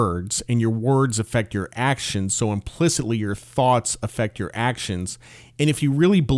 words and your words affect your actions. So implicitly, your thoughts affect your actions. And if you really